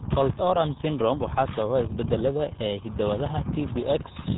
Holt Oram syndrome waxaa sababa isbeddellada (isbeddellada) ee hidda-wadaha TBX